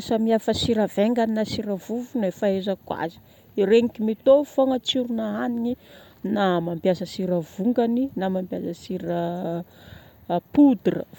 mahasamihafa sira vaingany na sira vovony e, fahaizako azy. Regniko mitovy fogna tsirona hanigny, na mampiasa sira vongany, na mampiasa sira poudre.